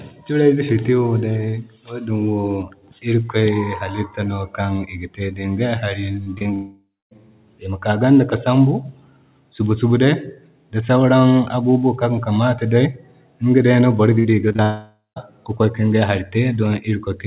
kurayze fitti wo day wadin wo irikoy halitta no kan iga te dingey hari dingay Ima ka ganda ka sambu subusubu day da day sauran abubuwa kan kamata dai ŋga day no boroga dii iga zaa kikway ki ŋgey hari te don irikoy ka